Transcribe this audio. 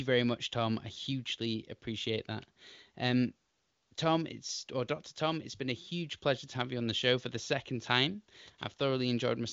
you very much, Tom. I hugely appreciate that. Um, Tom, it's or Dr. Tom, it's been a huge pleasure to have you on the show for the second time. I've thoroughly enjoyed